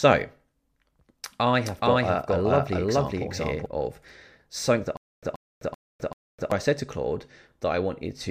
So I have got a, a, lovely example here of something that I said to Claude that I wanted